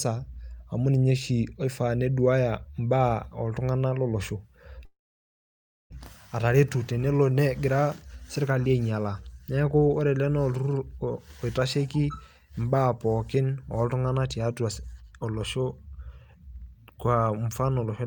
amu ninye oshi oifaa neduaya mbaa oltung'anak lolosho . ataretu tenelo negira sirkali ainyialaa . neku ore ele naa olturur oitasheiki mbaa pookin tiatua olosho kwa mfano olosho